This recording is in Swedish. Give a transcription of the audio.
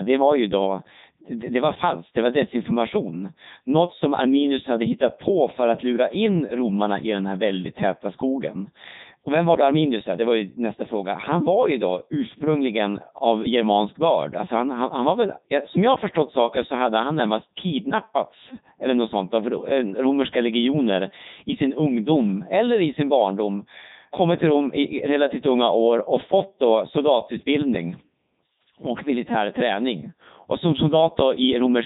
det var ju då det var falskt, det var desinformation. Något som Arminius hade hittat på för att lura in romarna i den här väldigt täta skogen. Och vem var då Arminius? Det var ju nästa fråga. Han var ju då ursprungligen av germansk börd. Alltså han, han, han var väl, som jag har förstått saker så hade han närmast kidnappats eller något sånt av eh, romerska legioner i sin ungdom eller i sin barndom. Kommit till Rom i relativt unga år och fått då soldatutbildning och militär träning. Och som soldat då i romersk